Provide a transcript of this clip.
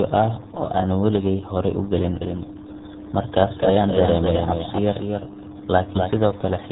ah oo aan waligey horay u gelin, markaas ayaan dareemay cabsi yar, laakiin sidoo kale